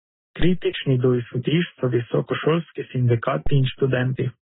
Kritični do izhodišč so visokošolski sindikati in študenti.